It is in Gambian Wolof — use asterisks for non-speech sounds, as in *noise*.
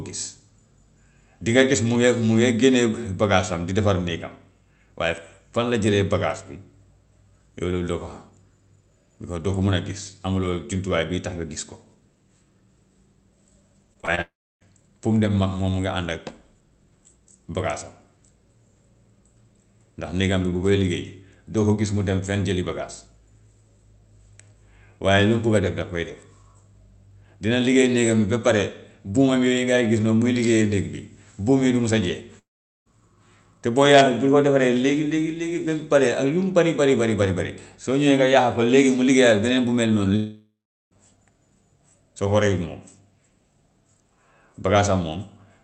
gis. Dinga gis mu ngee, mu ngee génnee bagaasam di defar néegam, waaye fan la jëlee bagaas bi yow loolu doo ko xam, des fois doo ko mun a gis amuloo jumtuwaay biy tax nga gis ko, waaye fu mu dem nag moom mu ngi ànd ak *noise* bagaasam, ndax néegam bi bu koy liggéey doo ko gis mu dem fenn jëli bagaas, waaye lu mu bugg a def daf koy def. Dina liggéey néegam bi ba pare buumam yooyu nga gis noonu muy liggéeyee néeg bi buum yi du mos a jeex, te boo yàqee bu ko defaree léegi léegi léegi ba mu pare ak lu mu bari bari bari bari soo ñëwee nga yàq ko léegi mu liggéeyaat beneen bu mel noonu soo ko reyul moom balaa sax moom,